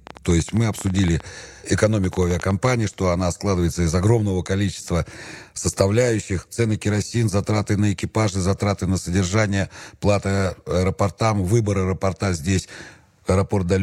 то есть мы обсудили экономику авиакомпании, что она складывается из огромного количества составляющих. Цены керосин, затраты на экипажи, затраты на содержание, плата аэропортам, выбор аэропорта здесь аэропорт